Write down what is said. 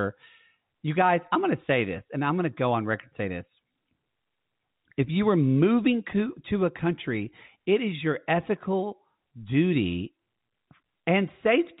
you guys, I'm going to say this, and I'm going to go on record say this. If you are moving co- to a country, it is your ethical duty and safety